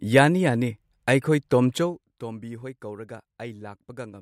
ꯌꯥꯅꯤ ꯌꯥꯅꯤ ꯑꯩꯈꯣꯏ ꯇꯣꯝꯆꯧ ꯇꯣꯝꯕꯤ ꯍꯣꯏ ꯀꯧꯔꯒ ꯑꯩ ꯂꯥꯛꯄꯒ